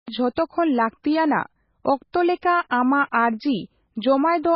ᱡᱷᱚᱛᱚ ᱠᱷᱚᱱ ᱞᱟᱹᱠᱛᱤᱭᱟᱱᱟᱜ, ᱚᱠᱛᱚ ᱞᱮᱠᱟ ᱟᱢᱟᱜ ᱟᱹᱨᱡᱤ ᱡᱚᱢᱟᱭ ᱫᱚ